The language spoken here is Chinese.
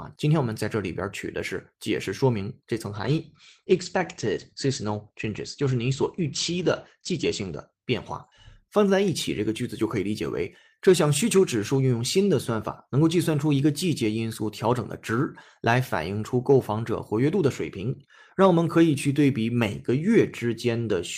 啊。今天我们在这里边取的是解释说明这层含义，expected seasonal changes 就是你所预期的季节性的变化。放在一起，这个句子就可以理解为。这项需求指数运用新的算法，能够计算出一个季节因素调整的值，来反映出购房者活跃度的水平。让我们可以去对比每个月之间的需